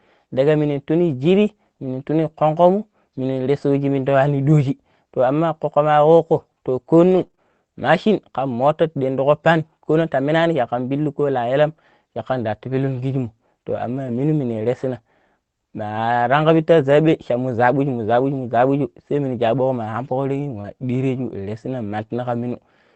ɗagamin tuni jibi minu tunin konƙƙom muni rasiduabani ɗoji to aman ƙoƙƙo baroako to ko nuim mashin an mota ɓindigo tang minanu caƙan ɓilu koya ellam caƙan da ilugujikimo to aman ya minumi ne rasina ma ranga bita seiɓe zaɓimun zaɓimun zaɓijun sai mina jago ahan puri ni wa ɗiregu resinan ma nakanminu